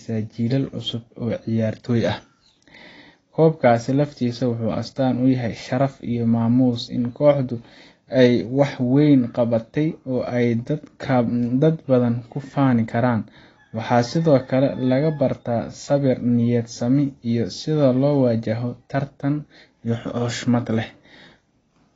jiilal cusub oo ciyaartoy ah. Koobka laftiisa wuxuu astaan u yahay sharaf iyo maamuus – in kooxdu ay wax weyn qabatay oo ay dad badan ku faani karaan. Waxaa sidoo kale laga bartaa sabir, niyad-sami, iyo sida loo wajaho tartan si xushmad leh.